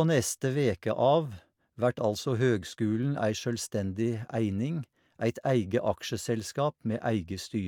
neste veke av vert altså høgskulen ei sjølvstendig eining, eit eige aksjeselskap med eige styre.